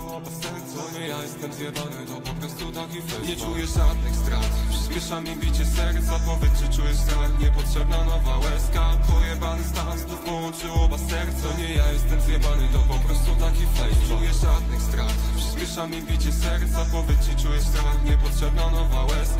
oba serca To nie ja jestem zjebany, to po prostu taki fejs Nie czuję żadnych strat Wszystkie same bicie serca, po wycie czuję strach Niepotrzebna nowa łezka, pojebany stan Znów połączył oba serca To nie ja jestem zjebany, to po prostu taki fejs Nie czuję żadnych strat Wszystkie same bicie serca, po wycie czuję strach Niepotrzebna nowa łezka,